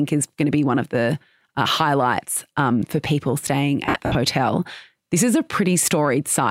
think is going to be one of the uh, highlights um, for people staying at the hotel. This is a pretty storied site